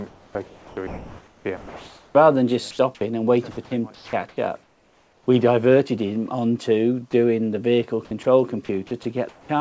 it's been taking me doing the BMS. Rather than just stopping and waiting for Tim to catch up, we diverted him onto doing the vehicle control computer to get the car